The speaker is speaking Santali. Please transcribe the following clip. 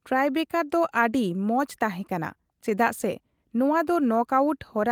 ᱴᱨᱟᱭᱵᱮᱠᱟᱨ ᱫᱚ ᱟᱹᱰᱤ ᱢᱚᱸᱪ ᱛᱟᱸᱦᱮ ᱠᱟᱱᱟ ᱾ ᱪᱮᱫᱟᱜ ᱥᱮ ᱱᱚᱣᱟ ᱫᱚ ᱱᱚᱠ ᱟᱣᱩᱴ ᱦᱚᱨᱟ